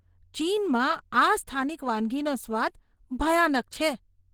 ચીનમાં આ સ્થાનિક વાનગીનો સ્વાદ ભયાનક છે.